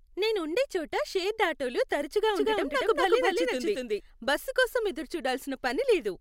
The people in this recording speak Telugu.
నేను ఉండే చోట షేర్డ్ ఆటోలు తరచుగా ఉండటం నాకు భలే నచ్చుతుంది, బస్సు కోసం ఎదురుచూడాల్సిన పని లేదు.